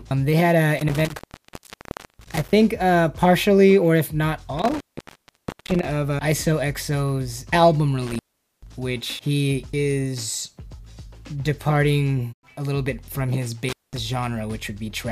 Um, they had a, think uh, partially, or if not all, of uh, ISOXO's album which he is departing a little bit from his base genre, which would be trap.